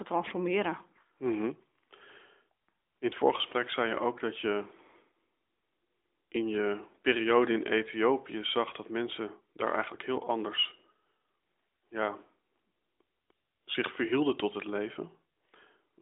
transformeren. Mhm. In het voorgesprek zei je ook dat je in je periode in Ethiopië zag dat mensen daar eigenlijk heel anders ja, zich verhielden tot het leven.